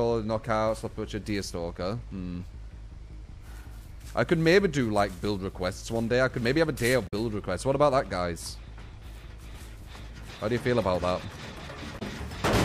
called Knockout, Sloppy Butcher, Stalker. Hmm. I could maybe do, like, build requests one day. I could maybe have a day of build requests. What about that, guys? How do you feel about that?